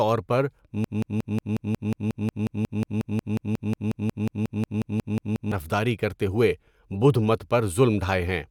طور پر موریہ طرفداری کرتے ہوئے بدھ مت پر ظلم ڈھائے ہیں۔